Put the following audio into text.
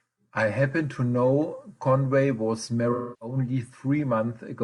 I happen to know Conway was married only three months